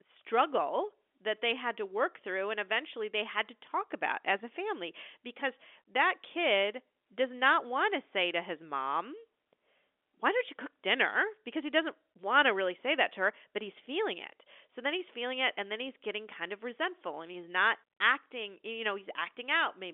struggle that they had to work through and eventually they had to talk about as a family because that kid does not want to say to his mom why don't you cook dinner? Because he doesn't want to really say that to her, but he's feeling it. So then he's feeling it and then he's getting kind of resentful and he's not acting, you know, he's acting out maybe